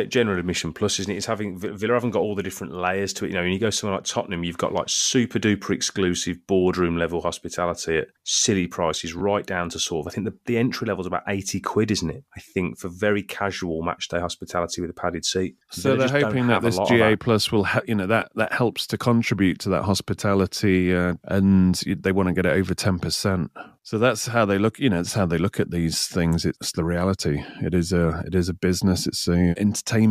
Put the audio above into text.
general admission plus, isn't it? It's having Villa haven't got all the different layers to it. You know, when you go somewhere like Tottenham, you've got like super duper exclusive boardroom level hospitality at silly prices, right down to sort of I think the, the entry level is about eighty quid, isn't it? I think for very casual match day hospitality with a padded seat. So Villa they're hoping that this GA that. Plus will, ha- you know, that that helps to contribute to that hospitality, uh, and they want to get it over ten percent. So that's how they look. You know, it's how they look at these things. It's the reality. It is a it is a business. It's a entertainment